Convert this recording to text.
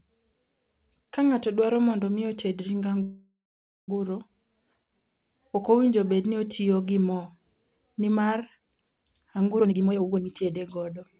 Ka ng'ato dwaro mondo mi oted kata ring anguro, ok owinjo bed ni ótiyo gi mo nimar anguro nigi more owuon mitede godo.